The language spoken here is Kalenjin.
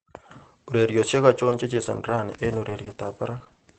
ureryosyek achon chechezoni raini en ureryet ab barak